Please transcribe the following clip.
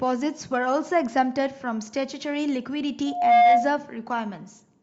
deposits were also exempted from statutory liquidity and reserve requirements